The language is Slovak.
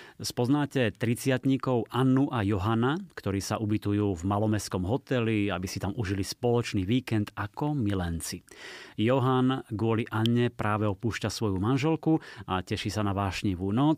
Spoznáte triciatníkov Annu a Johana, ktorí sa ubytujú v malomeskom hoteli, aby si tam užili spoločný víkend ako milenci. Johan kvôli Anne práve opúšťa svoju manželku a teší sa na vášnivú noc,